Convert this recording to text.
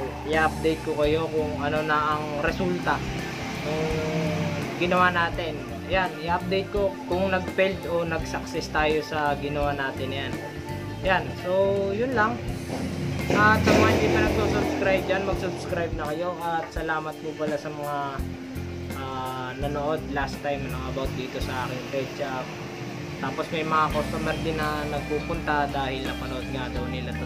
i-update ko kayo kung ano na ang resulta ng ginawa natin ayan i-update ko kung nag-failed o nag-success tayo sa ginawa natin yan ayan so yun lang at sa mga hindi pa nagsusubscribe dyan mag-subscribe na kayo at salamat po pala sa mga uh, nanood last time ano, about dito sa aking page uh, tapos may mga customer din na nagpupunta dahil napanood nga daw nila to